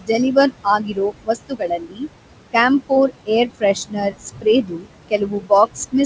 deliver ಆಗಿರೋ ವಸ್ತುಗಳಲ್ಲಿ camphor air freshener ಸ್ಪ್ರೇದು ಕೆಲವು ಬಾಕ್ಸ್